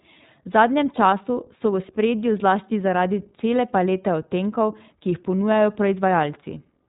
V zadnjem času so v ospredju zlasti zaradi cele palete odtenkov, ki jih ponujajo proizvajalci.